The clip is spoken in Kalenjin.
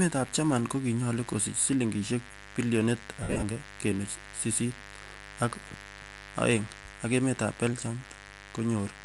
Emetab Germany kokinyolu kosich silingisiek bilionit agenge kenuch sisit ak o'eng, ak emetab Beljam konyor